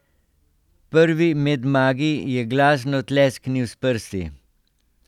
Prvi med magi je glasno tlesknil s prsti.